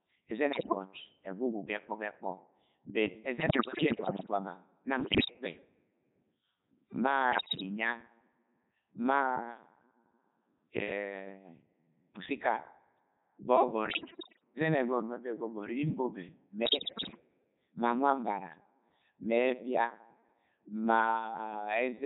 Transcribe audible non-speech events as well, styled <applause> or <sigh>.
ẹzẹnẹ ẹgọt ẹgwugwu ga ẹkpọ ga ẹkpọ. Ashi ẹzẹnẹ ẹgọt nang ẹkpẹ, ma inya, ma ẹma <hesitation> pussy cat, gbọgbọri, ẹzẹnẹ ẹgọt nwẹbẹ gwud yẹ mbo bẹ, ma ẹkpẹ ma awanmbara ma ẹbia, mm ma ẹzẹn